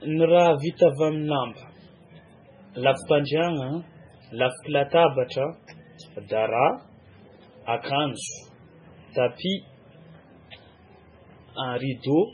Ny raha vita avy am'lamba: lafi-pandriagna, lafiky latabatra, dara, akanjo, tapis, a rideau.